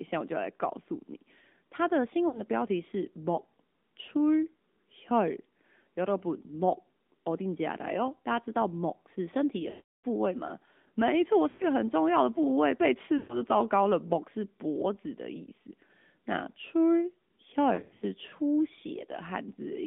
现在我就来告诉你。他的新的标题是목출혈여러분목어디냐다 요？ 大家知道“목”是身体部位吗？每一次我是个很重要的部位被刺糟糕了。脖是脖子的意思，那 truer h 是出血的汉字音，